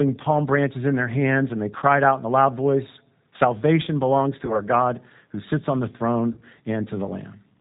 palm branches in their hands, and they cried out in a loud voice, Salvation belongs to God who sits on the throne and to the Lamb.